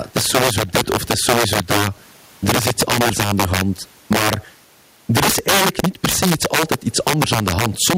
het is sowieso dit of het is sowieso dat. Er is iets anders aan de hand. Maar er is eigenlijk niet per se iets, altijd iets anders aan de hand. Soms